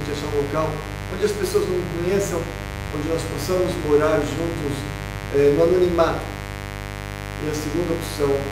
achar um local onde as pessoas não me conheçam, onde nós possamos morar juntos eh, no anonimato. E a segunda opção,